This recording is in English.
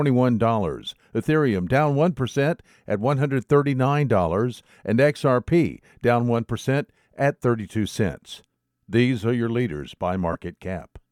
Ethereum down 1% at $139. And XRP down 1% at 32 cents. These are your leaders by market cap.